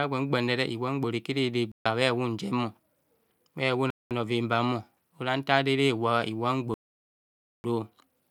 kpam kpam iwamgboro kiridi gba bha ehw hun jen bwa ehuhun a novemba ora nta do ere wab iwamgboro